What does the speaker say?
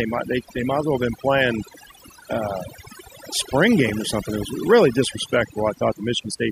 They might they they might as well have been playing uh, a spring game or something. It was really disrespectful. I thought the Michigan State